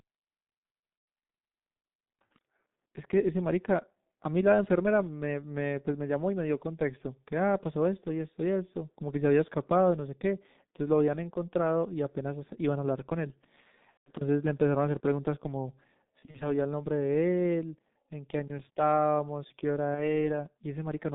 Es que ese marica, a mí la enfermera me, me, pues me llamó y me dio contexto, que ah, pasó esto y esto y esto, como que se había escapado, no sé qué, entonces lo habían encontrado y apenas as- iban a hablar con él. Entonces le empezaron a hacer preguntas como si sabía el nombre de él, en qué año estábamos, qué hora era, y ese marica